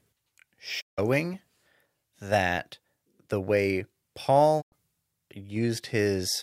showing that the way Paul used his